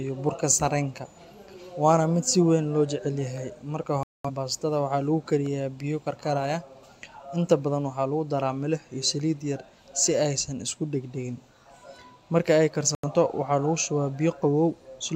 burka sarreenka, waana mid si weyn loo jecel yahay. Marka baastada waxaa lagu karinayaa biyo karkaraya, inta badan waxaa lagu daraa milix iyo saliid yar si aysan isu dheg-dhegin. Marka ay karsanto, waxaa lagu shubaa biyo qabow si